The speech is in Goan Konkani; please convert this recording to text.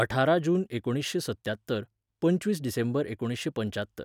अठारा जून एकोणिशें सत्यात्तर, पंचवीस डिसेंबर एकोणिशें पंच्यात्तर